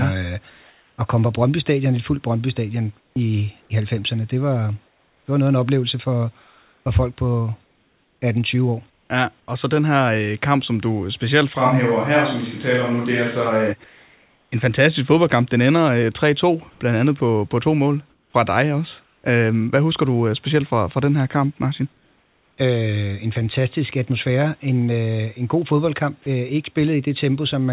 ja. øh, at komme på Brøndby Stadion, et fuldt Brøndby Stadion i, i 90'erne, det var, det var noget af en oplevelse for, for folk på 18-20 år. Ja, og så den her øh, kamp, som du specielt fremhæver her, som vi skal tale om nu, det er altså øh, en fantastisk fodboldkamp. Den ender øh, 3-2, blandt andet på, på to mål fra dig også. Øh, hvad husker du øh, specielt fra, fra den her kamp, Martin? øh, en fantastisk atmosfære, en, øh, en god fodboldkamp. Øh, ikke spillet i det tempo, som man